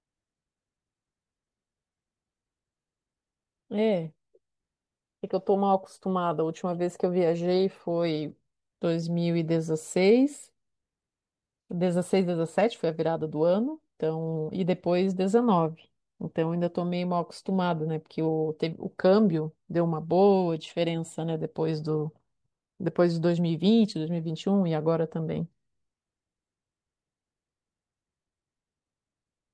É, é que eu tô mal acostumada. A última vez que eu viajei foi 2016. 16, 17 foi a virada do ano, então, e depois 19. Então ainda estou meio mal acostumada, né? Porque o, teve, o câmbio deu uma boa diferença, né? Depois do, depois de 2020, 2021 e vinte, dois mil e vinte e um e agora também.